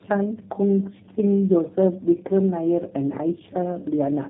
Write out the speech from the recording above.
Chan Khun Sing Joseph Vikram Nair and Aisyah Lyana